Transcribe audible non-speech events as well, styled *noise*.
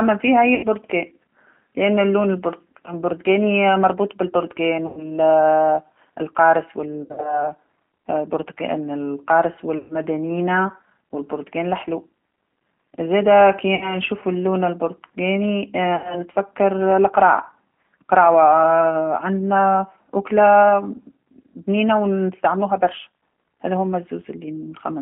فيها هي البرتقان، لأن اللون البرت- البرتقاني مربوط بالبرتقان *hesitation* القارص وال- البرتقان، *hesitation* القارص والمدنينا والبرتقان اللحلو، زاده كي نشوفو اللون البرتقاني نتفكر *hesitation* القراع، القراع *hesitation* عندنا أكلة بنينه ونستعملوها برشا، هادو هوما الزوز لي نخمم